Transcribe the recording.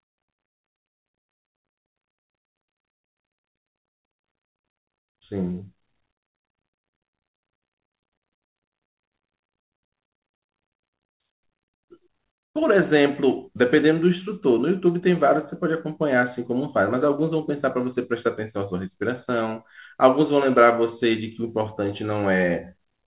sim. Por exemplo, dependendo do instrutor, no YouTube tem vários que você pode acompanhar assim como faz, mas alguns vão pensar para você prestar atenção à sua respiração, alguns vão lembrar você de que o importante não é